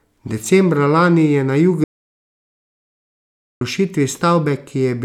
Decembra lani je na jugu zrušitvi stavbe, ki je